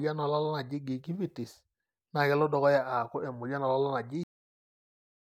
moyian olala naji gingivitis na kelo dukuya aku emoyian olala naaji